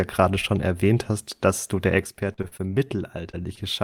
gerade schon erwähnt hast, dass du der Experte für mittelalterliche Schach bist.